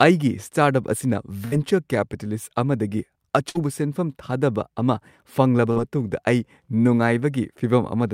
ꯑꯩꯒꯤ ꯁ꯭ꯇꯥꯔꯠꯑꯞ ꯑꯁꯤꯅ venture capitalist ꯑꯃꯗꯒꯤ ꯑꯆꯧꯕ ꯁꯦꯟꯐꯝ ꯊꯥꯗꯕ ꯑꯃ ꯐꯪꯂꯕ ꯃꯇꯨꯡꯗ ꯑꯩ ꯅꯨꯡꯉꯥꯏꯕꯒꯤ ꯐꯤꯚꯝ ꯑꯃꯗ